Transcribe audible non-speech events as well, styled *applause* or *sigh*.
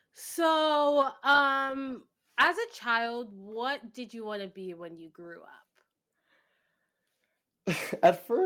So, um, as a child, what did you want to be when you grew up? *laughs* At